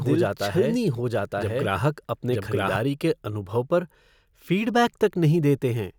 दिल छलनी हो जाता है जब ग्राहक अपने खरीदारी के अनुभव पर फ़ीडबैक तक नहीं देते हैं।